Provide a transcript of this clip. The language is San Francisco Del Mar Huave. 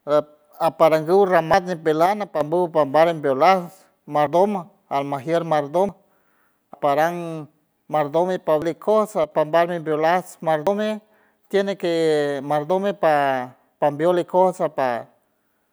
a- aparangu ramad ñipelan napambu pambar mardoma almajier mardoma aparan mardom mi paw ikojts apambar mimbiw lajs mardome, tiene que mardome kej pambiol ikojts apa